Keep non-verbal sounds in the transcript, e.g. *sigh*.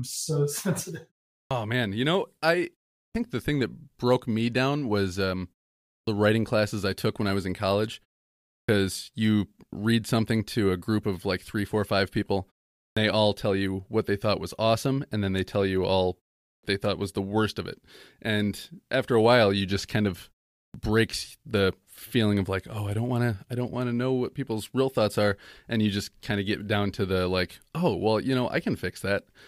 so *laughs* sensitive oh man you know i think the thing that broke me down was um, the writing classes I took when I was in college because you read something to a group of like three, four, five people, they all tell you what they thought was awesome, and then they tell you all they thought was the worst of it. And after a while, you just kind of it breaks the feeling of like, oh, I don't want to, I don't want to know what people's real thoughts are, and you just kind of get down to the like, oh, well, you know, I can fix that.